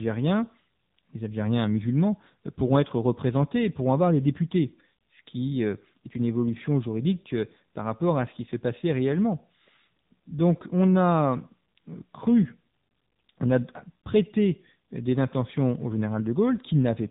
Algériens, les Algériens musulmans, euh, pourront être représentés et pourront avoir des députés, ce qui est une évolution juridique par rapport à ce qui se passait réellement. Donc on a euh, cru, on a prêté euh, des intentions au général de Gaulle qu'il n'avait